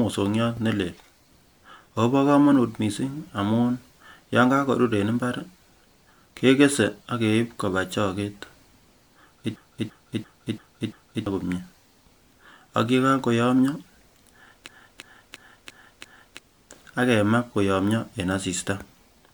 mosongiot nelel akobo komongut missing amun yan kakorur en mbar kekese akeib koba choget komyee ak yekakoyomyoo akemaa koyomyoo en asista